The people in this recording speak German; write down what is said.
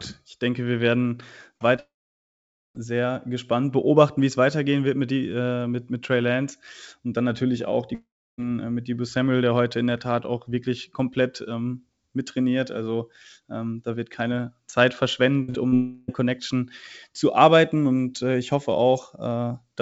Ich denke, wir werden weiterhin sehr gespannt beobachten, wie es weitergehen wird mit, die, äh, mit, mit Trey Lance und dann natürlich auch die Connection äh, mit Debo Samuel, der heute in der Tat auch wirklich komplett ähm, mittrainiert. Also ähm, da wird keine Zeit verschwendet, um Connection zu arbeiten. Und äh, ich hoffe auch, äh,